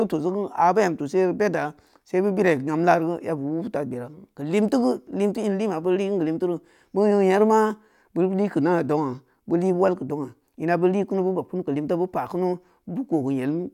tusi geu a beu em tusiye geu bedya sei beu birai geu yenlaru geu ya beu wuu beuta gberah keu lim teu geu limteu in linbeya beu li kin keu li euro beu ngee nyerema bid beu li keu na dong’a libeu wal keu dong’a ina beu li kunu beu bob kein keu limta beu pakunu beu ko keu nyelem